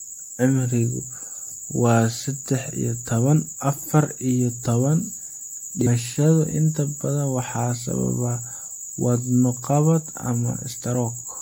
cimrigiisu waa sedex iyo toban, afar iyo toban; Dhimashadu inta badan waxa sababa wadno-qabad ama istaroog.